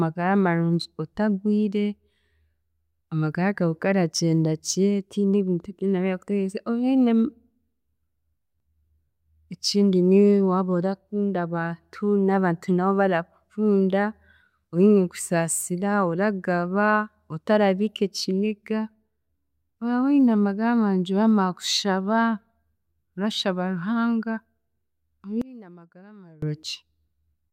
amagara marungi otagwire, amagara gaawe garagyenda gye otiine ebintu byona birakuteganisa oine ekindi ni waaba orakunda abantu n'abantu nabo barakukunda, oine kusaasira, oragaba, otarabiika kiniga, oraba oine amagara marungi oramanya kushaba, orashaba Ruhanga oine amagara marungi.